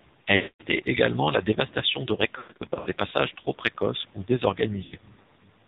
Elle également la dévastation de récoltes par des passages trop précoces ou désorganisés.